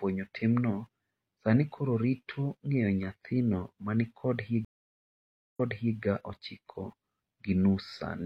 ofwenyo timno sani koro rito ng'eyo nyathino mani kod higa ochiko gi nus sani